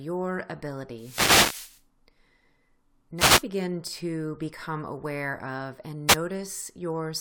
your ability. Now begin to become aware of and notice your